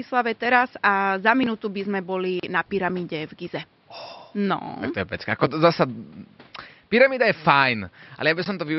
Bratislave teraz a za minútu by sme boli na pyramíde v Gize. Oh, no. Tak to je pecka. Ako to zasa... Pyramída je fajn, ale ja by som to